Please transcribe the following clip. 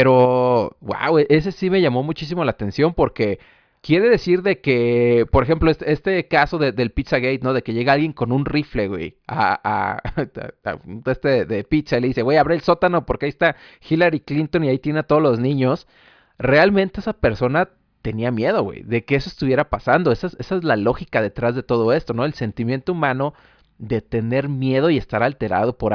Pero, wow, ese sí me llamó muchísimo la atención porque Quiere decir de que, por ejemplo, este, este caso del del Pizzagate, ¿no? De que llega alguien con un rifle, güey, a, este de pizza y le dice, güey, abre el sótano porque ahí está Hillary Clinton y ahí tiene a todos los niños. Realmente esa persona tenía miedo, güey, de que eso estuviera pasando. Esa es, esa es la lógica detrás de todo esto, ¿no? El sentimiento humano de tener miedo y estar alterado por